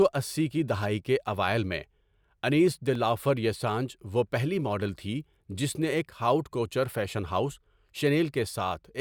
اسی کی دہائی کے اوائل میں، انیس دے لا فریسانج وہ پہلی ماڈل تھی جس نے ایک haute couture fashion house, Chanel کے ساتھ